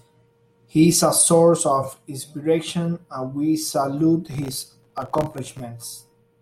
He is a source of inspiration and we salute his accomplishment.